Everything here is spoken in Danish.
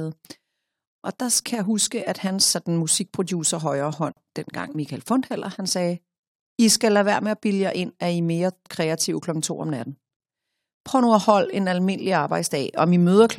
Og der kan jeg huske, at hans sådan, musikproducer højre hånd, dengang Michael Fondheller, han sagde, I skal lade være med at bilde jer ind, at I er mere kreative kl. 2 om natten. Prøv nu at holde en almindelig arbejdsdag. Om I møder kl.